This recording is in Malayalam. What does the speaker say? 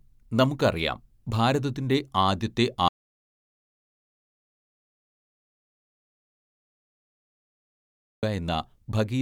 നമുക്കറിയാം, ഭാരതത്തിന്റെ ആദ്യത്തെ ഒരുമിപ്പിക്കുകയെന്ന